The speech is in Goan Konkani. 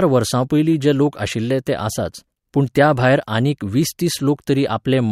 वर्सां पयली जे लोक आशिल्ले ते आसाच, पूण त्याभायर आनीक वीसतीस लोक तरी आपले